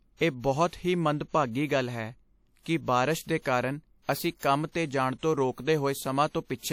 ਇਹ ਬਹੁਤ ਹੀ ਮੰਦਭਾਗੀ ਗੱਲ ਹੈ ਕਿ ਬਾਰਸ਼ ਦੇ ਕਾਰਨ ਅਸੀਂ ਕੰਮ 'ਤੇ ਜਾਣ ਤੋਂ ਰੋਕਦੇ ਹੋਏ ਸਮਾਂ ਤੋਂ ਪਿੱਛੇ